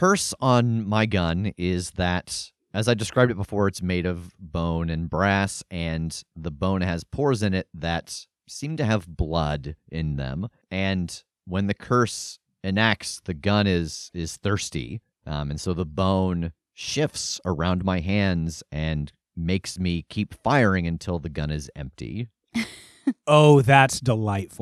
curse on my gun is that as I described it before, it's made of bone and brass, and the bone has pores in it that seem to have blood in them. And when the curse enacts, the gun is is thirsty, um, and so the bone shifts around my hands and makes me keep firing until the gun is empty. oh, that's delightful.